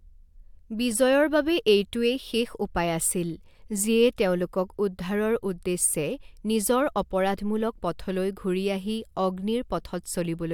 বিজয়ৰ বাবে এইটোৱেই শেষ উপায় আছিল, যিয়ে তেওঁলোকক উদ্ধাৰৰ উদ্দেশ্যে নিজৰ অপৰাধমূলক পথলৈ ঘূৰি আহি 'অগ্নিৰ পথ'ত চলিবলৈ